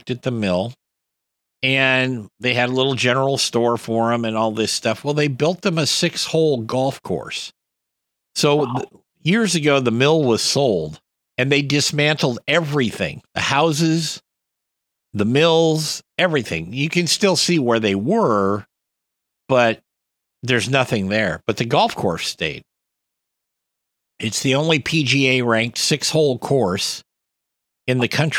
at the mill and they had a little general store for them and all this stuff. Well, they built them a six hole golf course. So wow. th- years ago, the mill was sold and they dismantled everything the houses, the mills, everything. You can still see where they were, but there's nothing there. But the golf course stayed. It's the only PGA ranked six hole course in the country.